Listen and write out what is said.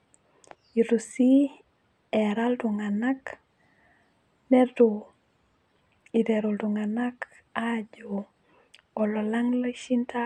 eitu sii eera iltunganak neitu eiteru iltunganak aajo olalang loishinda,